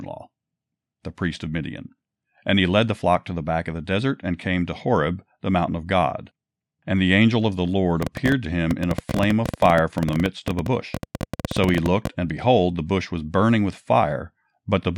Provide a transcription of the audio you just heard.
in law, the priest of Midian. And he led the flock to the back of the desert and came to Horeb, the mountain of God. And the angel of the Lord appeared to him in a flame of fire from the midst of a bush. So he looked, and behold, the bush was burning with fire, but the